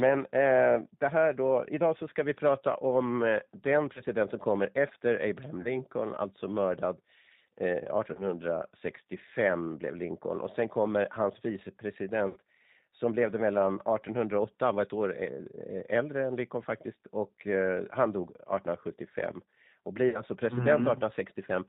men äh, det här då, idag så ska vi prata om den president som kommer efter Abraham Lincoln, alltså mördad 1865 eh, blev Lincoln och sen kommer hans vicepresident som levde mellan 1808, han var ett år eh, eh, äldre än Lincoln faktiskt, och han dog 1875 och blir alltså president mm. 1865.